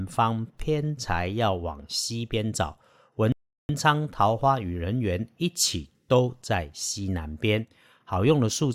方，偏财要往西边找。文昌桃花与人缘一起都在西南边，好用的数